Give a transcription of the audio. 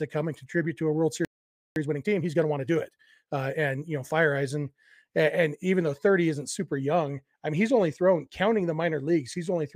to come and contribute to a World Series winning team, he's going to want to do it. Uh, and, you know, Feyereisen, and, and even though 30 isn't super young, I mean, he's only thrown, counting the minor leagues, he's only